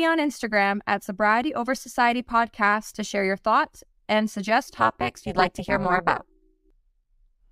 me on Instagram at Sobriety Over Society Podcast to share your thoughts and suggest topics you'd like to hear more about.